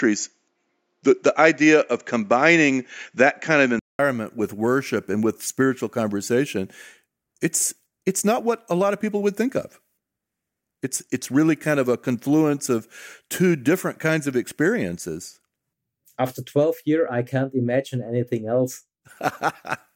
centuries, the, the idea of combining that kind of environment with worship and with spiritual conversation, it's it's not what a lot of people would think of. It's it's really kind of a confluence of two different kinds of experiences. After 12 years, I can't imagine anything else.